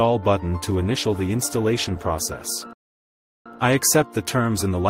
button to initial the installation process. I accept the terms in the